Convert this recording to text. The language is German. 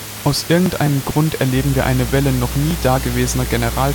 Aus irgendeinem Grund erleben wir eine Welle noch nie dagewesener Generalstreiks